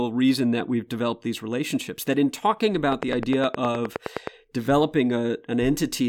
reason that we've developed these relationships. That in talking about the idea of developing a, an entity